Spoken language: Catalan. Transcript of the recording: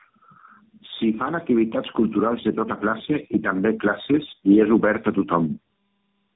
S'hi fan activitats culturals de tota classe i també classes i és obert a tothom.